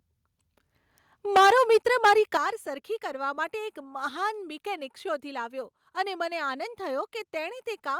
મારો મિત્ર મારી કાર સરખી કરવા માટે એક મહાન મિકેનિક શોધી લાવ્યો અને મને આનંદ થયો કે તેણે તે કામ